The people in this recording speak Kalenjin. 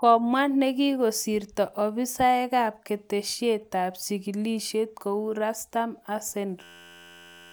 Komwa nekikosirto afisaekap keteshetap chigilet kou Rustam Aselderov